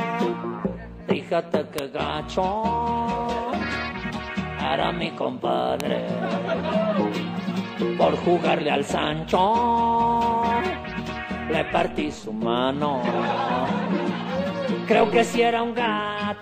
Fíjate que gacho a mi compadre por jugarle al Sancho. Le partí su mano. Creo que si era un gato,